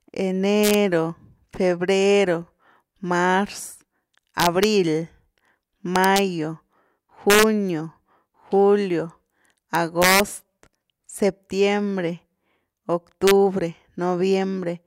Enero, febrero, marz, abril, mayo, junio, julio, agost, septiembre, octubre, noviembre,